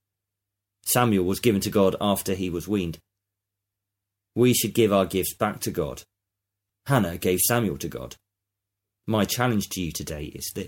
Samuel was given to God after he was weaned. We should give our gifts back to God. Hannah gave Samuel to God. My challenge to you today is